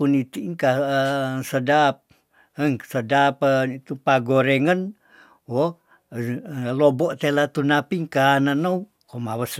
nitingka sedap eng sedap pe ni tupa gorengen woh re lobo tela tunapingka neneou komawesuh.